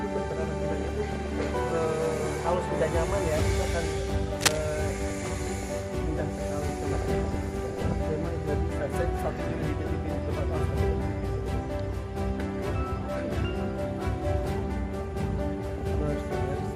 berpeliharaan itu harus kalau sudah nyaman ya itu akan eh, sekali teman memang jadi satu